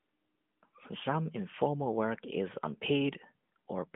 Some informal work is unpaid, or